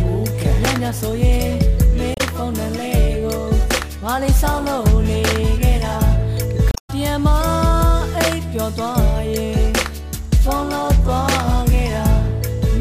းဘူးခဲ့ညညဆိုရင်မေဖုန်းနဲ့လေးကိုငါလေးဆောင်လို့နေခဲ့တာတည်းမှာအိပ်ပျော်သွားရင်ဖုန်းလို့သွားခဲ့တာမ